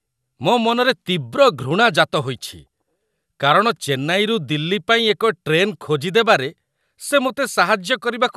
ମୋ ମନରେ ତୀବ୍ର ଘୃଣା ଜାତ ହୋଇଛି, କାରଣ ଚେନ୍ନାଇରୁ ଦିଲ୍ଲୀ ପାଇଁ ଏକ ଟ୍ରେନ୍ ଖୋଜିଦେବାରେ ସେ ମୋତେ ସାହାଯ୍ୟ କରିବାକୁ